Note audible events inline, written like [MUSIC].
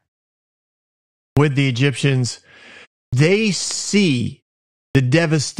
[CLEARS THROAT] with the Egyptians. They see the devastation